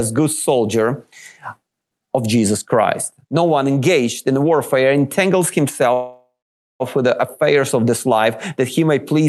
as good soldier of Jesus Christ. No one engaged in warfare entangles himself with the affairs of this life that he may please